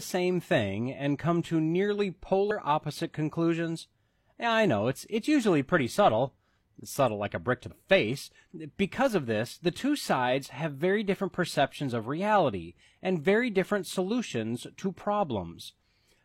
same thing and come to nearly polar opposite conclusions? Yeah, I know, it's, it's usually pretty subtle. subtle like a brick to the face. Because of this, the two sides have very different perceptions of reality and very different solutions to problems.